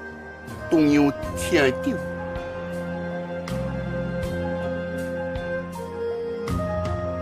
同样听得到。